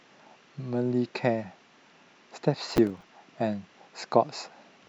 Manicare Strepsils and Scott's